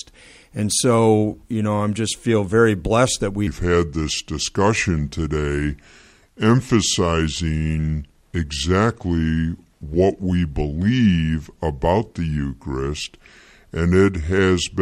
And so, you know, I'm just feel very blessed that we've had this discussion today emphasizing exactly what we believe about the Eucharist and it has